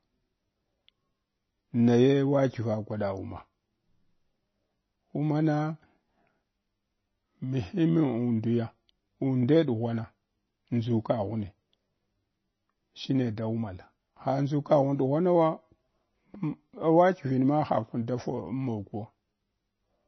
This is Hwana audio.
naye walqva gwada wuma umana muhinaundiya unda ɗghwan ndʒukaghune shine da wumala ha ndʒikaghum ɗughwanawa wa wakivinma hakun dagor moguwa